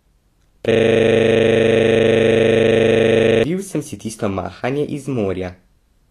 obnovil sem si tisto mahanje iz morja.